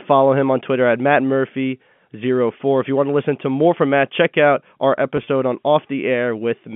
follow him on Twitter at Matt Murphy. 04. If you want to listen to more from Matt, check out our episode on Off the Air with